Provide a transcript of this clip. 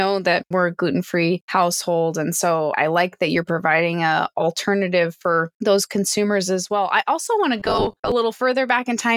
know that we're a gluten free household. And so I like that you're providing a alternative for those consumers as well. I also want to go a little further back in time